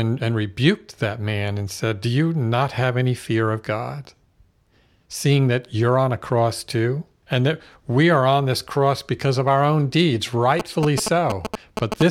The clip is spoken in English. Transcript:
and, and rebuked that man and said, Do you not have any fear of God? Seeing that you're on a cross too? and that we are on this cross because of our own deeds, rightfully so. But this